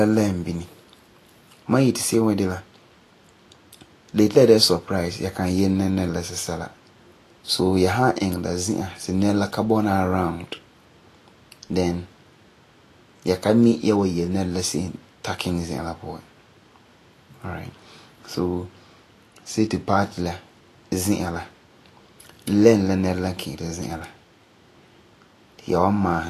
lɛm bini. Ma yeti se'em wa de la, la yeti la dɛna la surprise, ya kan yele nɛra la sesela. So, ya san iŋɛ la zi'an ti nɛra la ka bɔna around, then ya ka mi ya wa yele nɛra la se'em ta kiŋɛ zi'an la puan. Party la